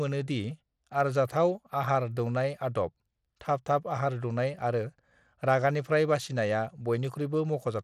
मोनो दि आरजाथाव आहार दौनाय आदब, थाब-थाब आहार दौनाय आरो रागानिफ्राय बासिनायआ बयनिख्रुइबो मख'जाथाव